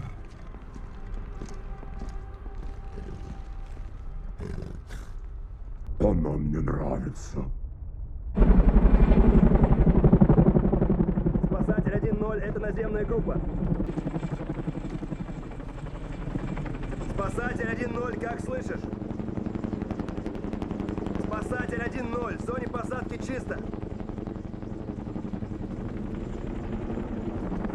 Она мне нравится. Ноль – это наземная группа. Спасатель 1-0, как слышишь? Спасатель 1-0, в зоне посадки чисто.